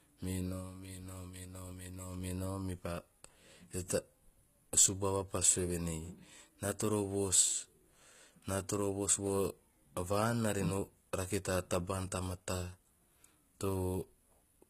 me nao me nao me nao me nao me nao me nao, mepa e subuava pa sue venei, "na toro voos, na toro voos vo vaan nare no rake ta tabaan ta mataa to